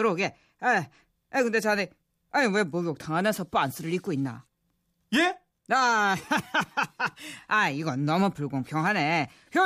들어오게. 아, 아 근데 자네 아니 왜 목욕탕 안에서 반스를 입고 있나? 예? 아, 아, 이건 너무 불공평하네.